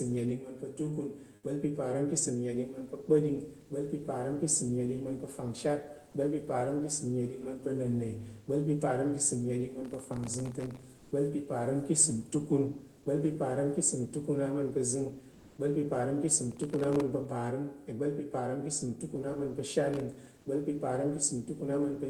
ìsəm nnəɗing ama̱n pa̱ afangshat. ìgbá̱l ka̱ ìsəm nnəɗing ama̱n pa̱ annəna̱. ìgbá̱l ka̱ ìsəm nnəɗing ama̱n pa̱ afangzəngtəng. ìgbá̱l ka̱ ìsəm tukun. ìgbá̱l ka̱ ìsəm tukun ama̱n pa̱ aza̱ng. ìgbá̱l ka̱ ìsəm tukun ama̱n pa̱ aparəm. ìgbá̱l ka̱ ìsəm tukun ama̱n pa̱ ashatɗing. ìgbá̱l ka̱ ìsəm tukun ama̱n pa̱